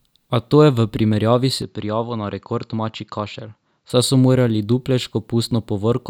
A to je v primerjavi s prijavo na rekord mačji kašelj, saj so morali dupleško pustno povorko